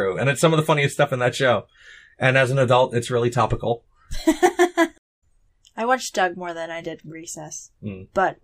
true, and it's some of the funniest stuff in that show. And as an adult, it's really topical. I watched Doug more than I did Recess, mm. but